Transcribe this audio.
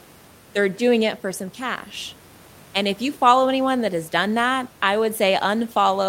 They're doing it for some cash. And if you follow anyone that has done that, I would say unfollow